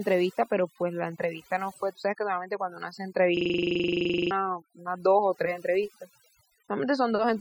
entrevista, pero pues la entrevista no fue, tú sabes que normalmente cuando uno hace entrevistas una, unas dos o tres entrevistas. Normalmente son dos